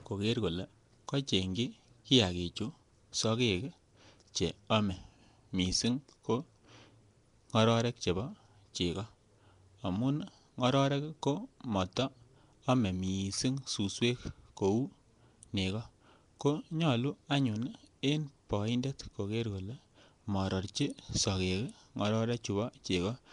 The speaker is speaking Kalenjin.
cheu